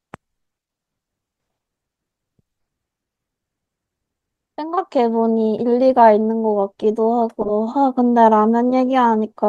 생각해보니 일리가 있는 것 같기도 하고, 아, 근데 라면 얘기하니까